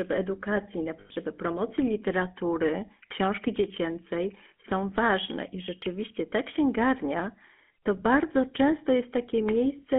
edukacji, na potrzeby promocji literatury, książki dziecięcej, są ważne. I rzeczywiście ta księgarnia to bardzo często jest takie miejsce,